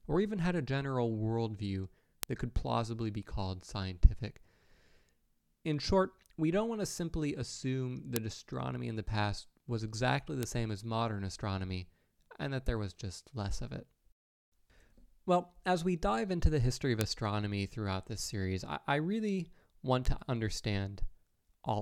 or even had a general worldview that could plausibly be called scientific. In short, we don't want to simply assume that astronomy in the past was exactly the same as modern astronomy and that there was just less of it. Well, as we dive into the history of astronomy throughout this series, I, I really want to understand all